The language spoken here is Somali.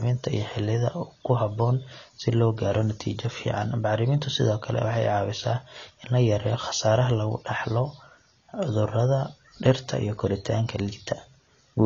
bacriminta iyo xilliyada ku habboon si loo gaaro natiijo fiican. Bacrimintu sidoo kale waxay caawisaa in la yareeyo khasaaraha laga dhaxlo cudurrada dhirta iyo koritaanka liita.